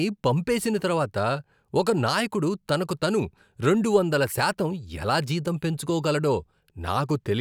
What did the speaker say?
పంపేసిన తర్వాత ఒక నాయకుడు తనకు తను రెండు వందల శాతం ఎలా జీతం పెంచుకోగలడో నాకు